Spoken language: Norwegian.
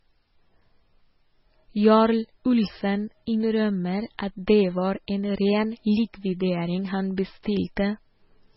Jarl Olsen innrømmer at det var en ren likvidering han bestilte.